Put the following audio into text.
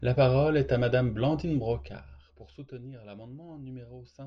La parole est à Madame Blandine Brocard, pour soutenir l’amendement numéro cinq